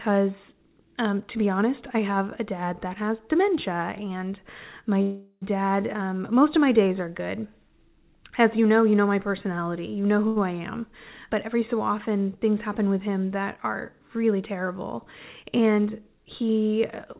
because, um, to be honest, I have a dad that has dementia, and my dad, um, most of my days are good. As you know, you know my personality, you know who I am. But every so often, things happen with him that are really terrible. And he uh,